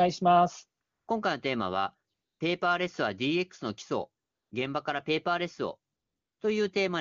いします。今回のテーマは、ペーパーレスは DX の基礎、現場からペーパーレスをというテーマ